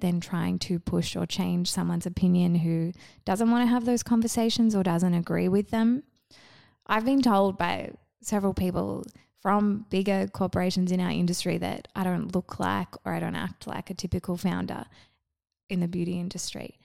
than trying to push or change someone's opinion who doesn't want to have those conversations or doesn't agree with them. I've been told by several people from bigger corporations in our industry that I don't look like or I don't act like a typical founder in the beauty industry.